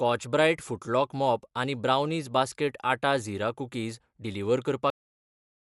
scotch Brite footlock mop आनी brownies basket आटा झीरा कुकीज डिलिव्हर करपाक लागतलो